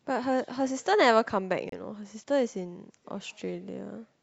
but her her sister never come back you know her sister is in Australia